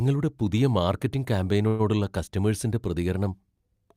ഞങ്ങളുടെ പുതിയ മാർക്കറ്റിംഗ് ക്യാംപെയിനിനോടുള്ള കസ്റ്റമേഴ്സിന്റെ പ്രതികരണം